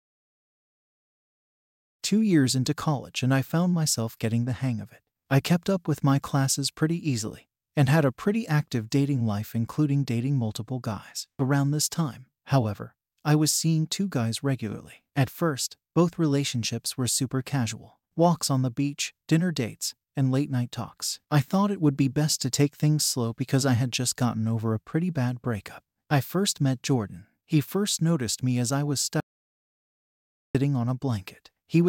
Two years into college, and I found myself getting the hang of it. I kept up with my classes pretty easily and had a pretty active dating life, including dating multiple guys. Around this time, however, I was seeing two guys regularly. At first, both relationships were super casual walks on the beach, dinner dates, and late night talks. I thought it would be best to take things slow because I had just gotten over a pretty bad breakup. I first met Jordan. He first noticed me as I was studying sitting on a blanket. He was